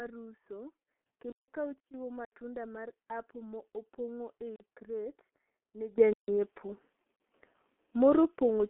mar uso kendo ka ochiwo matunda mar apple ma opong'o e crate ne janyiepo. Mor opong'o